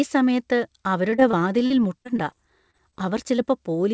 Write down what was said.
സമയത്ത് അവരുടെ വാതിലിൽ മുട്ടണ്ട. അവർ ചിലപ്പോ